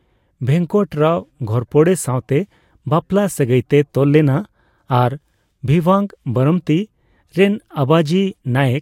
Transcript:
ᱵᱷᱮᱝᱠᱚᱴ ᱨᱟᱣ ᱜᱷᱳᱨᱯᱚᱲᱮ ᱥᱟᱸᱣᱛᱮ ᱵᱟᱯᱞᱟ ᱥᱟᱹᱜᱟᱹᱭᱛᱮᱭ ᱛᱚᱞ ᱞᱮᱱᱟ ᱟᱨ ᱵᱷᱤᱣᱵᱟᱝ ᱵᱟᱨᱟᱢᱛᱤ ᱨᱮᱱ ᱟᱵᱟᱡᱤ ᱱᱟᱭᱮᱠ